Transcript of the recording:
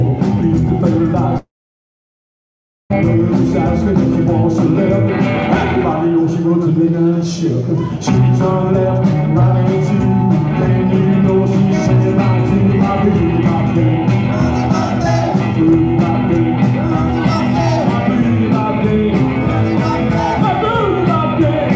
please wants to live Everybody knows she wants to live and shit She's on left